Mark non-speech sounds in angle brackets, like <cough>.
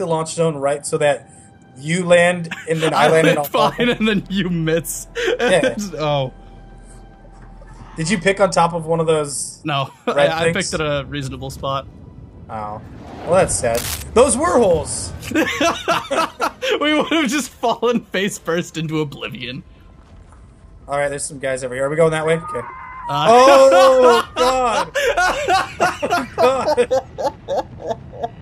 the launch zone right so that you land and then I, I land and fine and then you miss. Yeah. oh. Did you pick on top of one of those? No, I, I, picked at a reasonable spot. Oh, well, that's sad. Those were holes we would have just fallen face first into oblivion. All right, there's some guys over here. Are we going that way? Okay. Uh, oh, <laughs> God. oh,